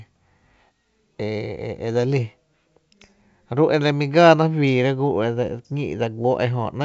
e dse lí ru’ e re mi gáá na juiira e dse ñí’ dsa guóó’ ejö ‘nɇɇ’